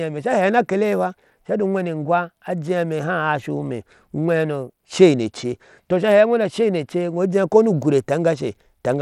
sha hee sha hee ni akele eiye fa sha hɛɛ ɛti uŋwɛne eŋwa ajɛɛ in haa aishiwa ime, uŋɛhano a shei ni ea, aishiwa ime, uŋwɛhano a shei ni ea. tɔ sha hɛɛ ɛti iŋo shei ni ea, tɔ sha hɛɛ iŋo ɛti ashei ni ece, ujɛɛ ko ni ugur e intɛngash, intɛmngashee